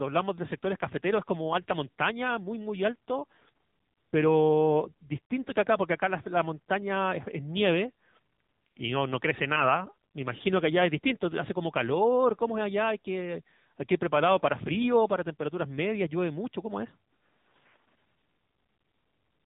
hablamos de sectores cafeteros es como alta montaña, muy, muy alto Pero distinto que acá, porque acá la, la montaña es, es nieve y no, no crece nada. Me imagino que allá es distinto, hace como calor, ¿cómo es allá? Hay que, hay que ir preparado para frío, para temperaturas medias, llueve mucho, ¿cómo es?